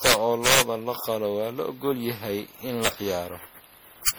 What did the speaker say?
oo lo'da la qalo waa la ogol yahay in la ciyaaro.